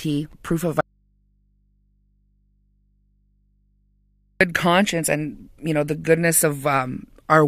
Métis proof of good conscience and you know the goodness of um, our